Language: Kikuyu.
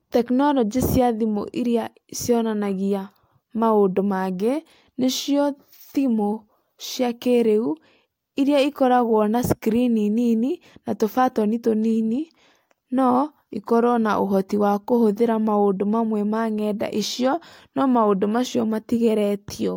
Tekinoronjĩ cia thimu iria cionanagia maũndũ mangĩ, nĩcio thimu cia kĩĩrĩu iria ikoragwo na skrini nini na tũbatũni tũnini, no ikorũo na ũhoti wa kũhũthĩra maũndũ mamwe ma ng’enda icio, no maũndũ macio matigeretio.